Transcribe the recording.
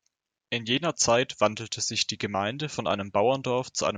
In jener Zeit wandelte sich die Gemeinde von einem Bauerndorf zu einem